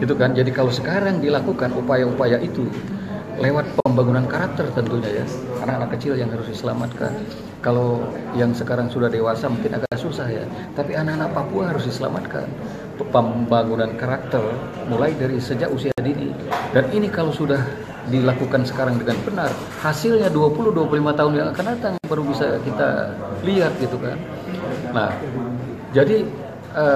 itu kan jadi kalau sekarang dilakukan upaya-upaya itu lewat pembangunan karakter tentunya ya karena anak kecil yang harus diselamatkan kalau yang sekarang sudah dewasa mungkin agak susah ya tapi anak-anak Papua harus diselamatkan pembangunan karakter mulai dari sejak usia dini dan ini kalau sudah dilakukan sekarang dengan benar hasilnya 20-25 tahun yang akan datang baru bisa kita lihat gitu kan nah jadi Uh,